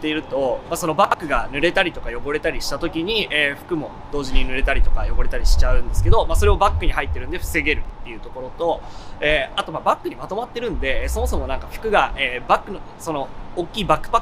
ていると、まあ、そのバッグが濡れたりとか汚れたりした時に、えー、服も同時に濡れたりとか汚れたりしちゃうんですけど、まあ、それをバッグに入ってるんで防げるっていうところと、えー、あとまあバッグにまとまってるんでそもそもなんか服が、えバッグのその大きいバックパッ